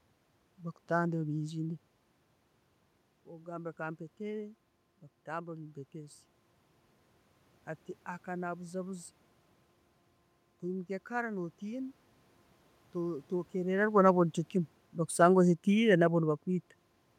bakutambe olinginiya, kakutande nka'mpetere, bakutambe olimuhetezi hati akaba nabuzabuza, oyimuke kara no'tiina, to'korerwa kusanga ohetiire, nabwo ne'bakwitta,